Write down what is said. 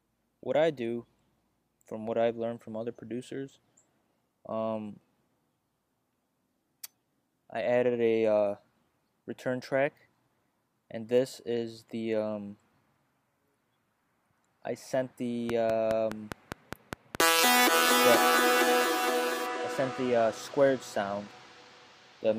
What I do, from what I've learned from other producers, um, I added a uh, return track, and this is the um, I sent the, um, the I sent the uh, squared sound, the